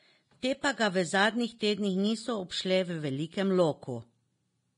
Te pa ga v zadnjih tednih niso obšle v velikem loku.